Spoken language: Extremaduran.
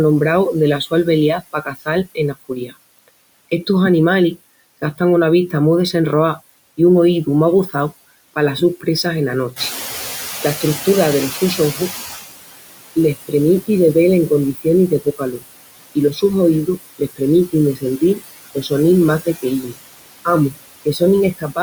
anombraus dela su albeliá pa caçal ena escuriá. Estus animalis gastan una vista mu desenroá i un oídu mu aguzau palas sus presas ena nochi. La estrutura delos sus ojus les premiti de vel en condicionis de poca lus, i los sus oídus les premitin de sentil los sonis más dequeínus. Amus, que sonin escapás